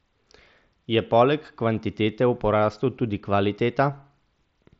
Je poleg kvantitete v porastu tudi kvaliteta?